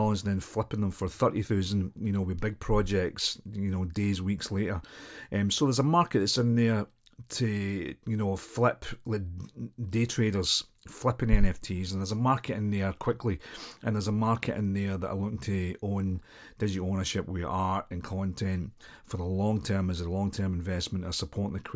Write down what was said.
dollars, then flipping them for thirty thousand. You know, with big projects. You know, days, weeks later. Um, so there's a market that's in there to you know flip like day traders flipping NFTs, and there's a market in there quickly, and there's a market in there that are looking to own digital ownership with art and content for the long term as a long term investment or supporting the